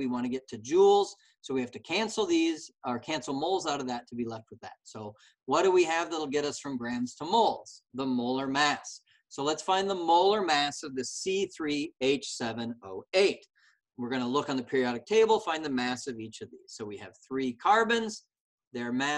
we want to get to joules. So we have to cancel these, or cancel moles out of that to be left with that. So what do we have that'll get us from grams to moles? The molar mass. So let's find the molar mass of the c 3 h 70 8 we're going to look on the periodic table, find the mass of each of these. So we have three carbons. Their mass